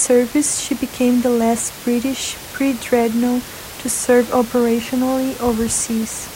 service she became the last British pre-dreadnought to serve operationally overseas.